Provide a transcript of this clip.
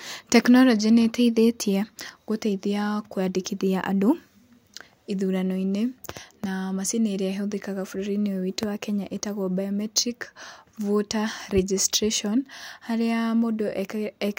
Tekinoronjĩ nĩ ĩteithĩtie gũteithia kwandĩkithia andũ ithurano-inĩ, na macini ĩrĩa ĩhũthĩka bũrũri-inĩ ũyũ witũ wa Kenya ĩtagwo biometric voter registration harĩa mũndũ